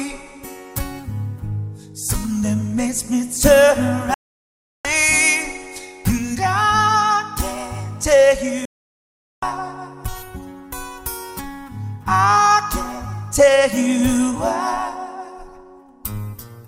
something makes me turn around where you are. I can't tell you why.